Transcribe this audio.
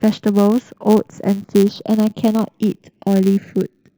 vegetables oats and fish and I cannot eat oily food